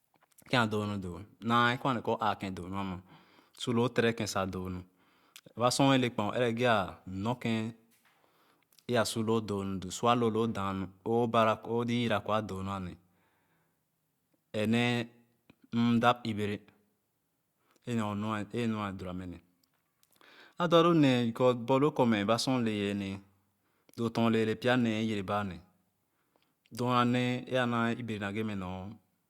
kèn a doo nu doo naa kor a nee kor ããkèn doo nu ama su loo tere kèm sa doo nu aba sor oyele kpaa ɛrɛ ba sor a ye le kpaa ɛrɛ nor kèn a suloo do manu doo sua aloo lo daa nu o bara o ziì yere kor a doo nu ane e nee m dap ìbere e nor nu a dora mɛ ne a do ado nee because borloo kor ɛreba sor o le yee nee o torn leelee pya nee a yereba a ne dorna nee e naa ìbere naage mɛ nor.